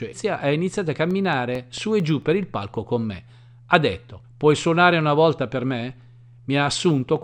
e ha iniziato a camminare su e giù per il palco con me. Ha detto: Puoi suonare una volta per me? Mi ha assunto